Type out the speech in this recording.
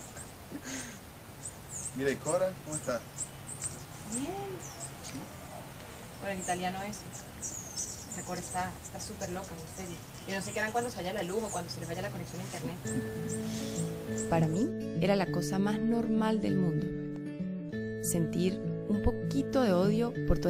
Mira, ¿y Cora? ¿Cómo está? Bien. Con el italiano es. Esa Cora está súper loca, en serio. Y no sé qué harán cuando se vaya la luz o cuando se les vaya la conexión a internet. Para mí, era la cosa más normal del mundo. Sentir un poquito de odio por toda